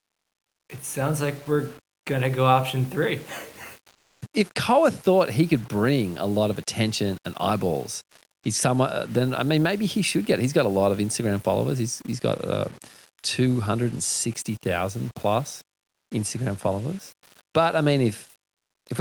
It sounds like we're going to go option three. if Koa thought he could bring a lot of attention and eyeballs, he's someone, uh, then I mean, maybe he should get it. He's got a lot of Instagram followers. He's, he's got uh, 260,000 plus Instagram followers. But I mean, if, if we're